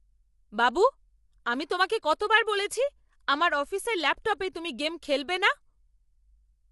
বাবু, আমি তোমাকে কতবার বলেছি, আমার অফিসের ল্যাপটপে তুমি গেম খেলবে না?